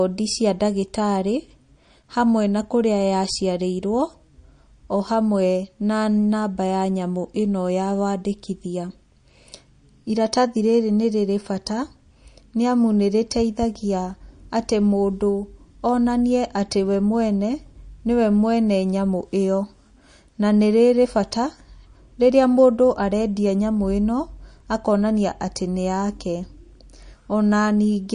cia ndagĩtarĩ, hamwe na kũrĩa yaciarĩirwo, o hamwe na namba ya nyamũ ĩno ya wandĩkithia, iratathi rĩrĩ nĩ rĩrĩ bata nĩamu nĩ rĩteithagia atĩ mũndũ onanie atĩ we mwene, nĩwe mwene nyamũ ĩyo, na nĩrĩrĩ bata rĩrĩa mũndũ arendia nyamũ ĩno, akonania atĩ nĩ yake, ona ningĩ